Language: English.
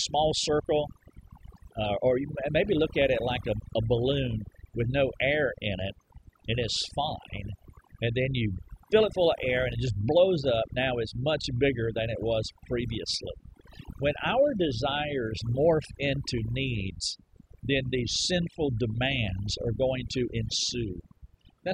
small circle, uh, or you maybe look at it like a, a balloon with no air in it, and it's fine. And then you fill it full of air and it just blows up now it's much bigger than it was previously. When our desires morph into needs, then these sinful demands are going to ensue. And